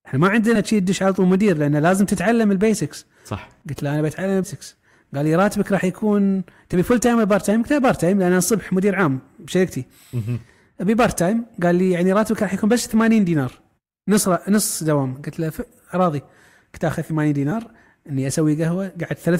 احنا ما عندنا شيء تدش على طول مدير لانه لازم تتعلم البيسكس صح قلت له انا بتعلم البيسكس قال لي راتبك راح يكون تبي فول تايم ولا بارت تايم؟ قلت له بارت تايم لان انا الصبح مدير عام بشركتي ابي بارت تايم قال لي يعني راتبك راح يكون بس 80 دينار نص نص دوام قلت له راضي كنت اخذ 80 دينار اني اسوي قهوه قعدت ثلاث